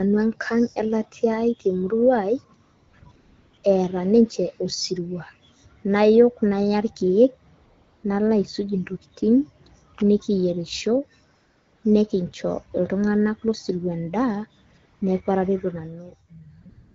nanu enkang' elatiai temurua eeta ninche osirua nayok naya irkiek nalo aisuj ntokitin nikiyerisho nikincho ltung'anak losirua endaa neaku atareto nanu.